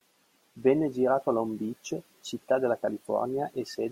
Venne girato a Long Beach, città della California e sede